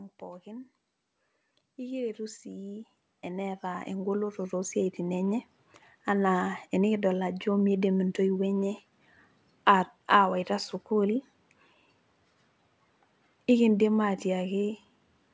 ang pookin ikiretu sii eneeta engoloto tosiaitin enye anaa enikidol ajo miidim intoiwuo enye uh awaita sukuul ikindim atiaki